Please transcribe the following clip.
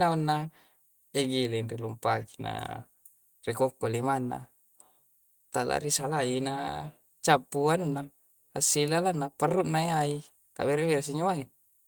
naung na egiling dilumpaki naa rikokko limanna. Talarisalai na cappu anunna assi lalanna, parrunnayyai tabbere' berese injo mae.